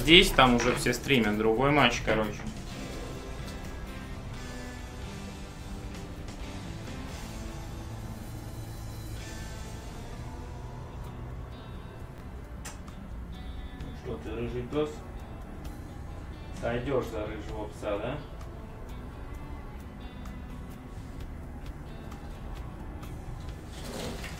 здесь там уже все стримят. Другой матч, короче.